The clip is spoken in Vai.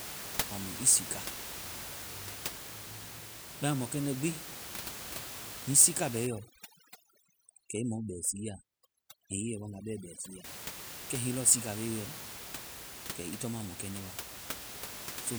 kpaŋ mu ii siika. Bɛma mɔkɛndɛ gbi, hiŋi siika bɛ ii yɔ, kɛ ii mɔ bɛsiiya. And ii yɛ ii waŋga bɛ bɛsiiya. Kɛ hiŋilɔ siika be ii yɔ, kɛ ii tɔ ma mɔkɛndɛ wa. So